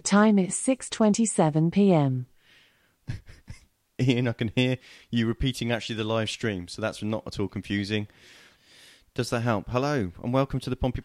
time is 6:27 p.m. Ian, I can hear you repeating actually the live stream, so that's not at all confusing. Does that help? Hello, and welcome to the Pompey